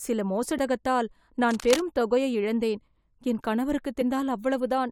சில மோசடி வர்த்தகத்தால் நான் பெரும் தொகையை இழந்தேன், என் கணவருக்குத் தெரிந்தால் அவ்வளவுதான்